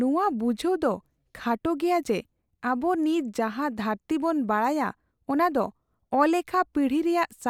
ᱱᱚᱶᱟ ᱵᱩᱡᱷᱟᱹᱣ ᱫᱚ ᱠᱷᱟᱴᱚ ᱜᱮᱭᱟ ᱡᱮ ᱟᱵᱚ ᱱᱤᱛ ᱡᱟᱦᱟ ᱫᱷᱟᱹᱨᱛᱤ ᱵᱚᱱ ᱵᱟᱰᱟᱭᱟ ᱚᱱᱟ ᱫᱚ ᱟᱞᱮᱠᱷᱟ ᱯᱤᱲᱦᱤ ᱨᱮᱭᱟᱜ